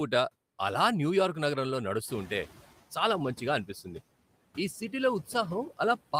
పూట ఆలా న్యూయార్క్ నగరంలో నడుస్తూ ఉంటె చాలా మంచిగా అనిపిస్తుంది. ఈ సిటీలో ఉత్సాహం అలా